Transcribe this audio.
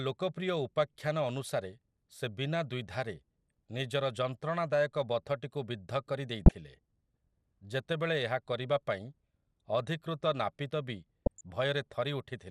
ଲୋକପ୍ରିୟ ଉପାଖ୍ୟାନ ଅନୁସାରେ ସେ ବିନା ଦ୍ୱିଧାରେ ନିଜର ଯନ୍ତ୍ରଣାଦାୟକ ବଥଟିକୁ ବିଦ୍ଧ କରି ଦେଇଥିଲେ, ଯେତେବେଳେ ଏହା କରିବା ପାଇଁ ଅଧିକୃତ ନାପିତ ବି ଭୟରେ ଥରି ଉଠିଥିଲେ